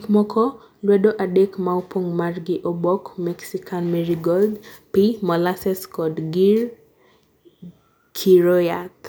gikmoko: lwedo adek maopong' mar gi obok mexican merigold, pii, molasses kod gir kiro yath